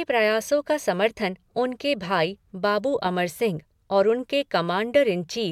प्रयासों का समर्थन उनके भाई, बाबू अमर सिंह और उनके कमांडर इन चीफ़,